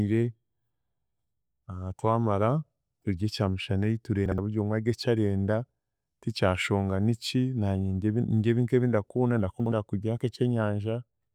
twamara turye kyamushana eiturenda buryomwe adye ekyarenda tikyashonga niki naanye ndye ndye nk’ebindakunda ndakunda kudya nk’ekyenyanja